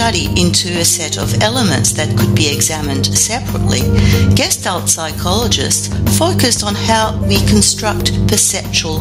study into a set of elements that could be examined separately, Gestalt psychologists focused on how we construct perceptual